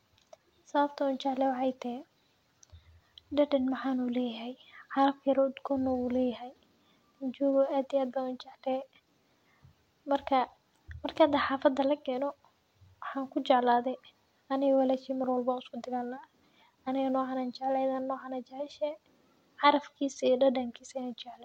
sababta an ujecelehe waxay tahay dadan ugdon uleyahay , caraf yar oo ugdon na uu leyahay, ad iyo ad ban ujeclehe. Marka hada xafada lakeno aniga iyo walashey mar walba wan uiskudagalnaah, aniga nocan jeclehe ayadana niocan ay jeceshehe, carafkisa iyo dadnkisa wanjeclhy.